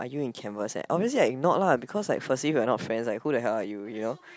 are you in canvas and obviously I ignored lah because like firstly we are not friends who the hell are you you know